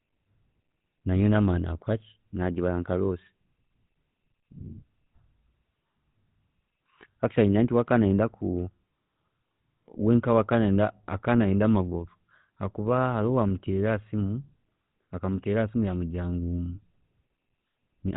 ﻿Ninyowe namara nakoraki, nagibara nka loss actually ningira nti we akaba nayenda ku, we nkawe akaba akaba nayenda amagoba habwokuba hariho owamuteriire ahasimu, akamuteerera ahasimu yaamugira ngu ni